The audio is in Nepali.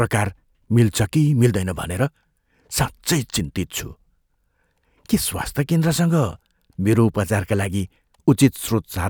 प्रकार मिल्छ कि मिल्दैन भनेर साँच्चै चिन्तित छु। के स्वास्थ्य केन्द्रसँग मेरो उपचारका लागि उचित स्रोत